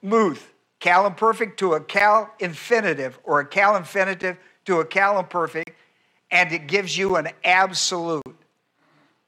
muth, qal imperfect to a qal infinitive, or a qal infinitive to a qal imperfect, and it gives you an absolute.